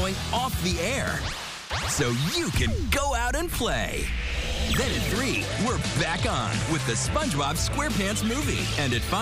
going off the air so you can go out and play. Then at 3, we're back on with the SpongeBob SquarePants movie. And at